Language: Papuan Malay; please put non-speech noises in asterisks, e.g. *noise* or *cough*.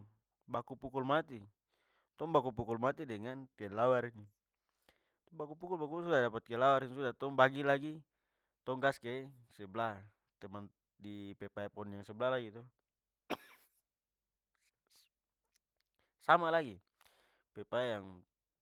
baku pukul mati. Tong baku pukul mati dengan kelelawar ini. Baku pukul baku pukul sudah, dapat kelelawar sudah tong bagi lagi, tong gas ke seblah. Teman di pepaya pohon yang seblah lagi to, *noise* sama lagi. Pepaya yang